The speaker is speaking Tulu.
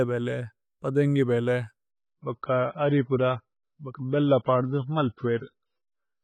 വേലേ। പദേന്ഗി വേലേ ബക്ക അരിപുര। ബക്ക ബേല്ല പാദുധു മല്പു വേരു